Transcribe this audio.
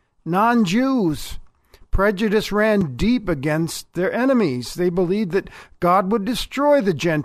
non Jews. Prejudice ran deep against their enemies. They believed that God would destroy the